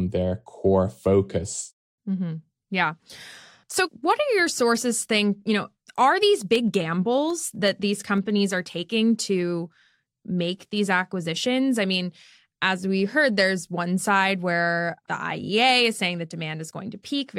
their core focus. Mm-hmm. Yeah. So, what are your sources think? You know, are these big gambles that these companies are taking to make these acquisitions? I mean, as we heard, there's one side where the IEA is saying that demand is going to peak